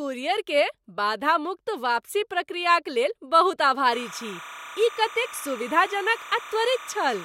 कुरियरकेँ बाधा मुक्त वापसी प्रक्रियाक लेल बहुत आभारी छी, ई कतेक सुविधाजनक आ त्वरित छल।